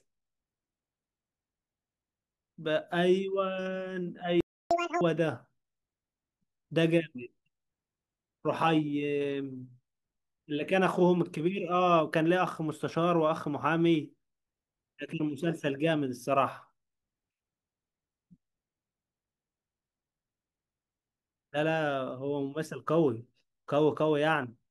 ب... ايوه ايوه هو ده ده جامد رحي اللي كان اخوهم الكبير اه كان ليه اخ مستشار واخ محامي لكن المسلسل جامد الصراحه لا لا هو ممثل قوي قوي قوي يعني